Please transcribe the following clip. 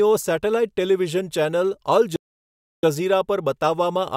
satellite television channel Al Jazeera પર બતાવવામાં